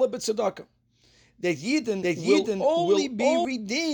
B'tzedakah that Yidden will only be redeemed